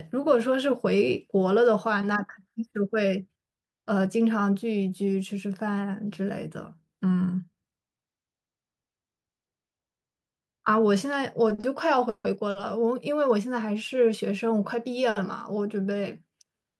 如果说是回国了的话，那肯定是会呃经常聚一聚、吃吃饭之类的。嗯，啊，我现在我就快要回国了，我因为我现在还是学生，我快毕业了嘛，我准备